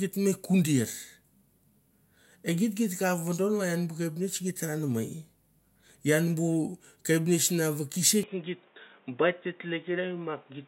gut kundia e gut kapinots bai nawaks git bat turan, git